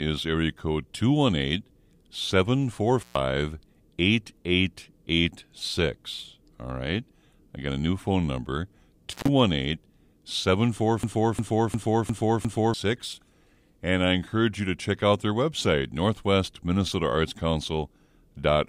is area code 218 745 8886. All right. I got a new phone number 218 745 8886. And I encourage you to check out their website, Northwest Minnesota Arts Council.org.